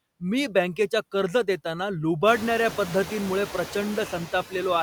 मी बँकेच्या कर्ज देताना लुबाडणाऱ्या पद्धतींमुळे प्रचंड संतापलेलो